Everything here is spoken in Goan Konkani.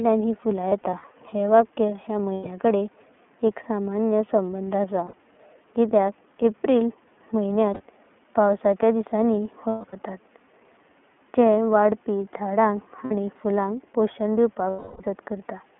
मई फुला येतात” हे वाक्य ह्या म्हायण्याकडेना एका सामान्य संबंध आसा। किटेाक एप्रिल म्हायण्यंता पावसाच्या दिसांनी वलखातात। जें वेडापी वनस्पत आनी फुलांका पोषण दीवपाक मांजात करत।